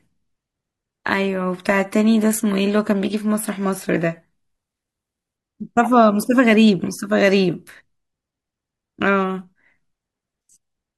ايوه وبتاع التاني ده اسمه ايه اللي هو كان بيجي في مسرح مصر ده مصطفى مصطفى غريب مصطفى غريب اه